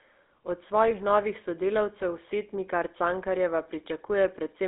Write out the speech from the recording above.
Od svojih novih sodelavcev Setnikar Cankarjeva pričakuje predvsem